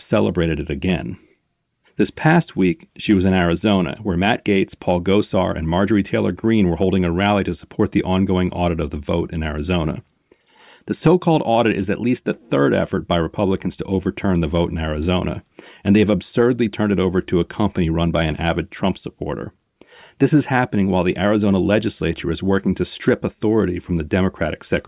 celebrated it again. This past week, she was in Arizona, where Matt Gaetz, Paul Gosar, and Marjorie Taylor Greene were holding a rally to support the ongoing audit of the vote in Arizona. The so called audit is at least the third effort by Republicans to overturn the vote in Arizona, and they have absurdly turned it over to a company run by an avid Trump supporter. This is happening while the Arizona legislature is working to strip authority from the Democratic